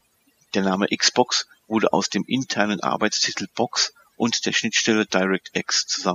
Der Name „Xbox“ wurde aus dem internen Arbeitstitel „Box“ und der Schnittstelle „DirectX“